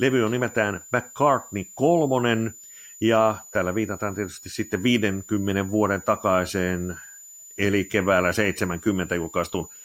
Levy on nimeltään McCartney kolmonen ja tällä viitataan tietysti sitten 50 vuoden takaiseen eli keväällä 70 julkaistuun